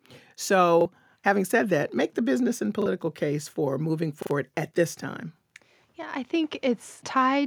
So, having said that, make the business and political case for moving forward at this time. Yeah, I think it's tied